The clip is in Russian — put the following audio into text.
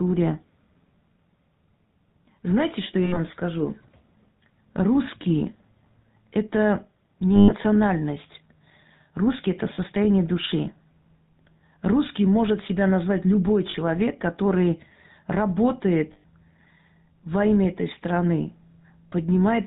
знаете, что я вам скажу? Русские – это не национальность. Русские это состояние души. Русский может себя назвать любой человек, который работает во имя этой страны, поднимает